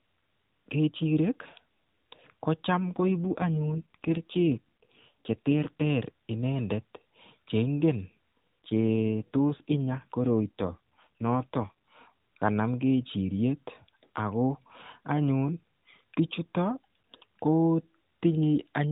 kechirek ko cham koibu anyun kerichek cheterter inendet cheingen chetos inya koroito notok kanam kechiriet ako anyun bichuton ko tinyei